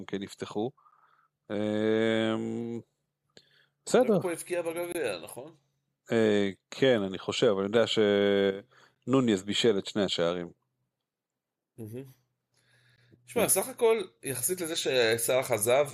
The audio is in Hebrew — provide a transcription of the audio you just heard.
כן יפתחו. אמ, בסדר. הוא הבקיע בגביע נכון? אה, כן אני חושב אני יודע שנוניס בישל את שני השערים. תשמע, כן. סך הכל, יחסית לזה שסאלח עזב,